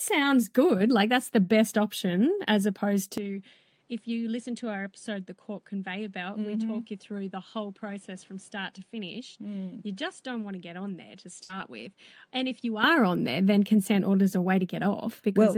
sounds good. Like that's the best option as opposed to if you listen to our episode, The Court Conveyor Belt, mm-hmm. we talk you through the whole process from start to finish. Mm. You just don't want to get on there to start with. And if you are on there, then consent orders are a way to get off because well,